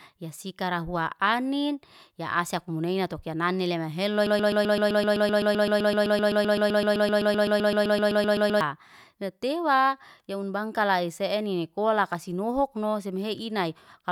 Ya sikara hua anin, ya asyaf muneini tu kaa nani lema heloymanu Letewa yaun bangkala se eni kolaka si nohokno, sim hei inay, kalu